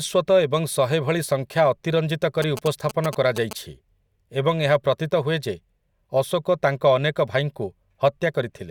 ଅନେଶ୍ୱତ ଏବଂ ଶହେ ଭଳି ସଂଖ୍ୟା ଅତିରଞ୍ଜିତ କରି ଉପସ୍ଥାପନ କରାଯାଇଛି ଏବଂ ଏହା ପ୍ରତୀତ ହୁଏ ଯେ ଅଶୋକ ତାଙ୍କ ଅନେକ ଭାଇଙ୍କୁ ହତ୍ୟା କରିଥିଲେ